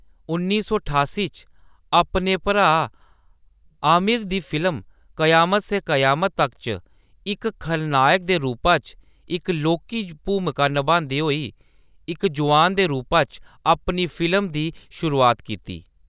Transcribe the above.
उन्नी सौ ठास्सी च अपने भ्राऽ आमिर दी फिल्म क़यामत से क़यामत तक च इक खलनायक दे रूपा च इक लौह्‌‌‌की भूमका नभांदे होई इक जुआन दे रूपा च अपनी फिल्म दी शुरुआत कीती।